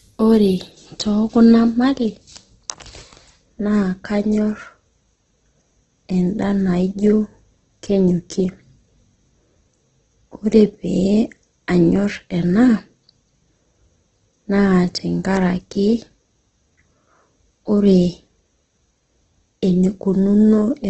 Ore too kuna mali naa kanyor eda naijo kenyokie. Ore pee anyor ena naa tenkaraki ore enikununo